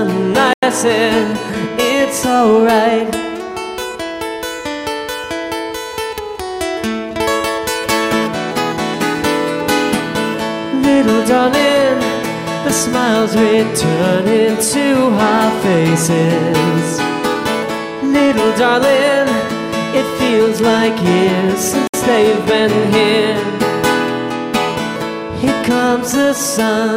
I said it's alright. Little darling, the smiles return into our faces. Little darling, it feels like years since they've been here comes the sun,